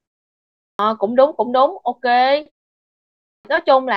ờ cũng đúng cũng đúng ok nói chung là